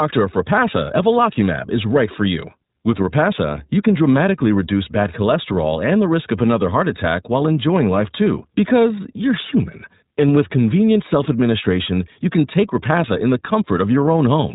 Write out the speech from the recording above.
doctor if Repatha Evolocumab is right for you. With Repatha, you can dramatically reduce bad cholesterol and the risk of another heart attack while enjoying life too, because you're human. And with convenient self administration, you can take Repatha in the comfort of your own home.